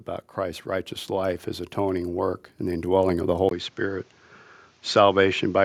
about Christ's righteous life, his atoning work, and the indwelling of the Holy Spirit salvation by